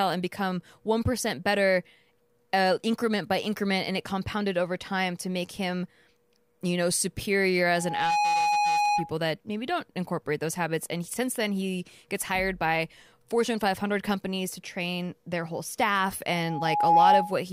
and become 1% better uh, increment by increment and it compounded over time to make him you know superior as an athlete as opposed to people that maybe don't incorporate those habits and since then he gets hired by Fortune 500 companies to train their whole staff. And like a lot of what he